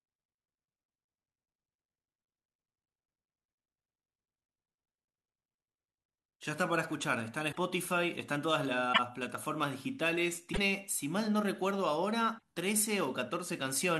Ya está para escuchar, está en Spotify, está en todas las plataformas digitales, tiene, si mal no recuerdo ahora, 13 o 14 canciones